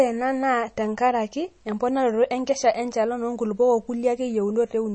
ena naa tenkaraki emponarato enkesha enchalan oo nkulupuok okulie ake yieunot